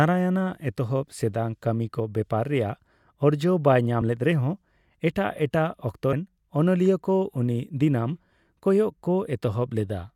ᱱᱟᱨᱟᱭᱚᱱᱟᱜ ᱮᱛᱦᱚᱵ ᱥᱮᱫᱟᱜ ᱠᱟᱢᱤ ᱠᱚ ᱵᱮᱯᱟᱨ ᱨᱮᱭᱟᱜ ᱚᱨᱡᱚ ᱵᱟᱭ ᱧᱟᱢ ᱞᱮᱫ ᱨᱮᱦᱚ ᱮᱴᱟᱜ ᱮᱴᱟᱜ ᱚᱠᱛᱚ ᱨᱮᱱ ᱚᱱᱚᱞᱤᱭᱟᱹ ᱠᱚ ᱩᱱᱤ ᱫᱤᱱᱟᱹᱢ ᱠᱚᱭᱚᱜ ᱠᱚ ᱮᱛᱚᱦᱚᱵ ᱞᱮᱫᱟ ᱾